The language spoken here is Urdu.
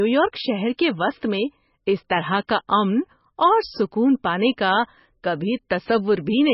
یارک شہر کے وسط میں اس طرح کا امن اور سکون پانے کا کبھی تصور بھی